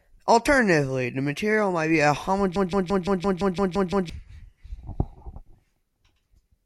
Alternatively the material may be a homogeneous